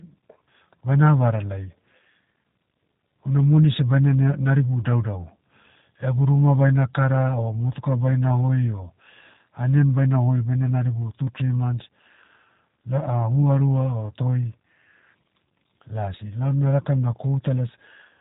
baina havaralai, una moni seh baine ne- narigu daudau. Egu ruma baina kara o motuka baina hoi o, anian baina hoi baine narigu two three months, da hua rua o toi, lasi lau narakam na kohu ta las,